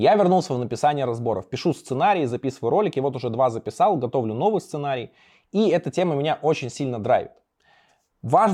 Я вернулся в написание разборов. Пишу сценарии, записываю ролики. Вот уже два записал, готовлю новый сценарий. И эта тема меня очень сильно драйвит. Важный